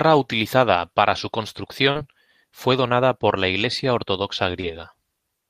utilizada para su construcción fue donada por la Iglesia Ortodoxa Griega.